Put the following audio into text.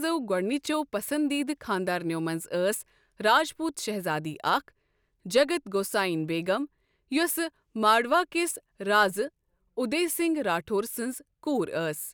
گۄڈنِچو پسندیدٕ خانٛدارِنیٛو منٛزٕ ٲس راجپوت شہزادی اکھ، جَگت گوساییٖن بیگم، یۄسہٕ مارواڈ کِس رازٕ اُدَے سِنٛگھ راٹھور سٕنٛز کوٗر ٲس۔